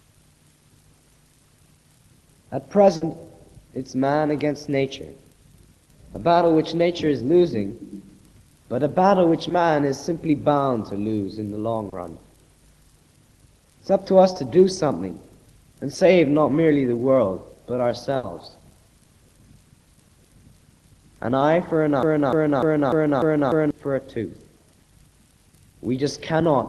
At present, it's man against nature a battle which nature is losing, but a battle which man is simply bound to lose in the long run. It's up to us to do something and save not merely the world, but ourselves. An eye for an for a tooth. We just cannot